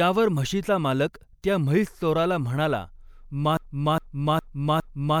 यावर म्हशीचा मालक त्या म्हैस चोराला म्हणाला, माझा